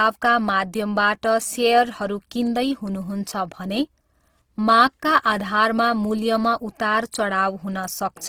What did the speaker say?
माध्यमबाट सेयरहरू किन्दै हुनुहुन्छ भने, मागका आधारमा मूल्यमा उतारचढाव हुन सक्छ।